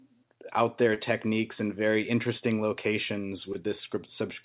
out there techniques and very interesting locations with this subscription